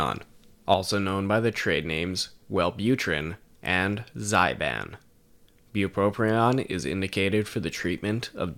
also known by the trade names Wellbutrin and Zyban. Bupropion is indicated for the treatment of